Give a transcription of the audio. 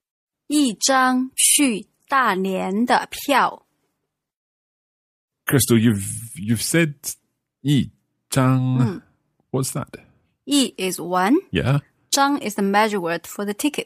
一张去大连的票. Crystal, you've you've said 一张. Hmm. What's that? 一 is one. Yeah. 张 is the measure word for the ticket.